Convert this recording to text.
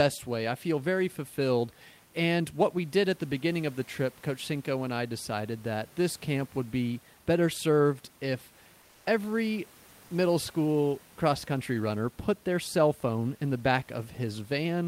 best way. I feel very fulfilled. And what we did at the beginning of the trip, Coach Cinco and I decided that this camp would be better served if every middle school cross country runner put their cell phone in the back of his van.